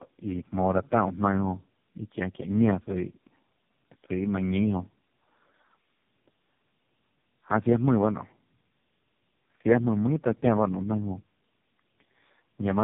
iã jmonå laê tanâ óå jmaønã jonã iâ çianå çiáhå ñánã zøhå zøhå iâ manã jñínâ jonã janê jiáâ jmùnã bahâ nonê jiáâ jmùnã mønhà taâ tiánã jmaønâ jonã ñanã manã